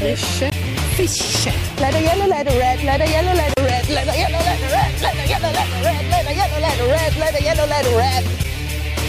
frische Fische. Letter, yellow letter, red letter, yellow letter, red letter, yellow letter, red letter, yellow letter, red letter, yellow letter, red letter, yellow letter, red.